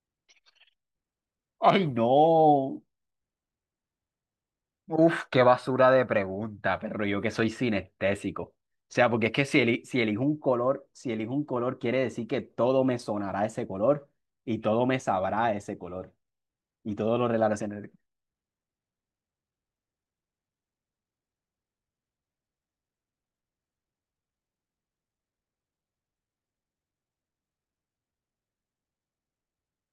¡Ay, no! Uf, qué basura de pregunta, perro, yo que soy sinestésico. O sea, porque es que si, eli- si elijo un color, si elijo un color, quiere decir que todo me sonará ese color y todo me sabrá ese color y todo lo relacionaré.